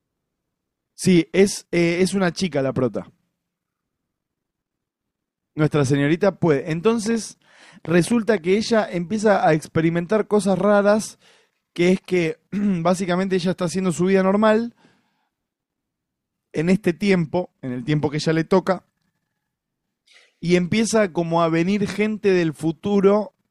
Sí, es, eh, es una chica la prota. Nuestra señorita puede. Entonces, resulta que ella empieza a experimentar cosas raras que es que básicamente ella está haciendo su vida normal en este tiempo, en el tiempo que ella le toca, y empieza como a venir gente del futuro